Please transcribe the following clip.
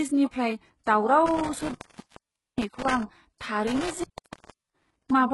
फ्रिजनिफ्राय दावराव थारैनो